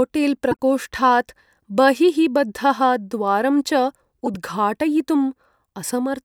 होटेल्प्रकोष्ठात् बहिः बद्धः, द्वारं च उद्घाटयितुम् असमर्थः